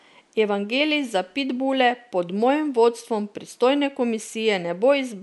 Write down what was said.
Evangelij za pitbule pod mojim vodstvom pristojne komisije ne bo izbran